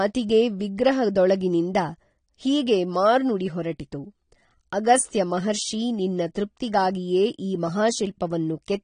ಮಾತಿಗೇ ವಿಗ್ರಹದೊಳಗಿನಿಂದ ಹೀಗೇ ಮಾರ್ನುಡಿ ಹೊರಟಿತು, ಅಗಸ್ತ್ಯ ಮಹರ್ಷೀ ನಿನ್ನ ತೃಪ್ತಿಗಾಗಿಯೇ ಈ ಮಹಾಶಿಲ್ಪವನ್ನು